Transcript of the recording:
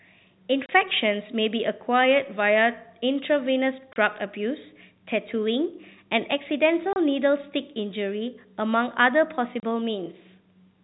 infections may be acquired via intravenous drug abuse tattooing and accidental needle stick injury among other possible means